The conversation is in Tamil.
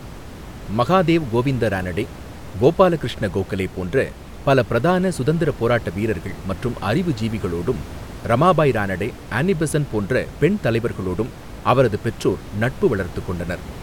மகாதேவ் கோவிந்த ரானடே, கோபால கிருஷ்ண கோகலே போன்ற பல பிரதான சுதந்திரப் போராட்ட வீரர்கள் மற்றும் அறிவுஜீவிகளோடும், ரமாபாய் ரானடே, அனி பெசன்ட் போன்ற பெண் தலைவர்களோடும் அவரது பெற்றோர் நட்பு வளர்த்துக் கொண்டனர்.